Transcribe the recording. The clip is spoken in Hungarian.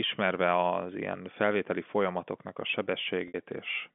ismerve az ilyen felvételi folyamatoknak a sebességét és